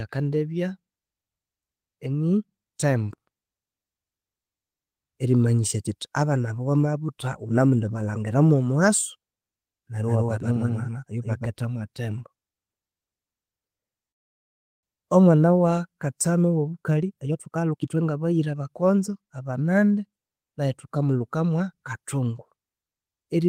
akendibya yini Thembo, erimanyisya kyithi abana bwamabutha wunemwibalangira momuwasu neryo yiwabana omwana oyo baketha mwa Thembo, omwana wakathanu owubukalieyathukalhuka yithwe ngabayira abakonzo abanandi yayo thukamulhukawa kathungu